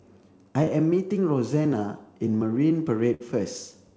I am meeting Roxanna in Marine Parade first